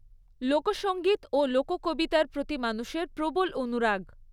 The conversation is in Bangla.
লোকসঙ্গীত ও লোককবিতার প্রতি মানুষের প্রবল অনুরাগ।